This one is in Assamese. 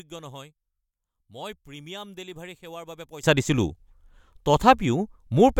নহয়! মই প্ৰিমিয়াম ডেলিভাৰী সেৱাৰ বাবে পইচা দিছিলো, তথাপিও মোৰ